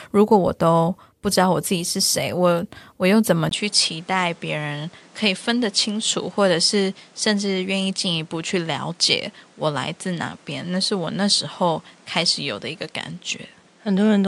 如果我都不知道我自己是谁，我我又怎么去期待别人可以分得清楚，或者是甚至愿意进一步去了解我来自哪边？那是我那时候开始有的一个感觉。很多人都